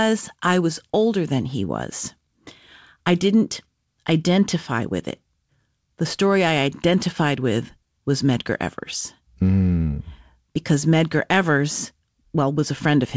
I was older than he was, I didn't identify with it. The story I identified with was Medgar Evers. Mm. Because Medgar Evers, well, was a friend of